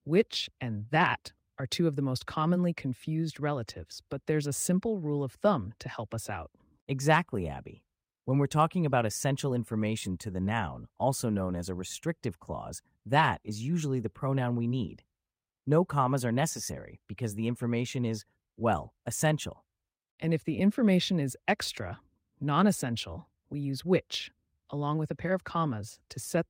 Which and that are two of the most commonly confused relatives, but there's a simple rule of thumb to help us out. Exactly, Abby. When we're talking about essential information to the noun, also known as a restrictive clause, that is usually the pronoun we need. No commas are necessary because the information is, well, essential. And if the information is extra, Non essential, we use which, along with a pair of commas, to set